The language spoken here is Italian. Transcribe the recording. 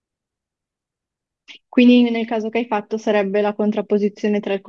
Quindi nel caso che hai fatto sarebbe la contrapposizione tra il